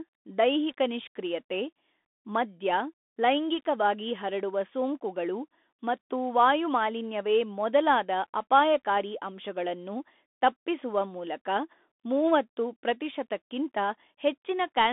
ದೈಹಿಕ ನಿಷ್ಕ್ರಿಯತೆ, ಮದ್ಯ, ಲೈಂಗಿಕವಾಗಿ ಹರಡುವ ಸೋಂಕುಗಳು ಮತ್ತು ವಾಯು ಮಾಲಿನ್ಯವೇ ಮೊದಲಾದ ಅಪಾಯಕಾರಿ ಅಂಶಗಳನ್ನು ತಪ್ಪಿಸುವ ಮೂಲಕ ೩೦ ಪ್ರತಿಶತಕ್ಕಿಂತ ಹೆಚ್ಚಿನ